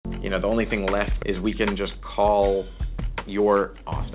know, the only thing left is we can just call your Austin.